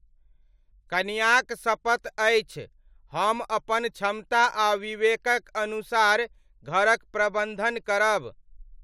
कनियाक सपत अछि, हम अपन क्षमता आ विवेकक अनुसार घरक प्रबन्धन करब।